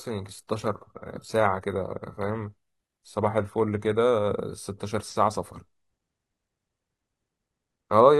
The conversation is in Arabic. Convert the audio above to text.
أصلا يجي 16 ساعة كده فاهم صباح الفل كده 16 ساعة سفر اه